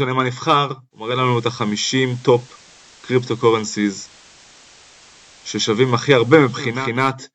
משנה מה נבחר, הוא מראה לנו את החמישים טופ קריפטו קורנסיז ששווים הכי הרבה מבחינת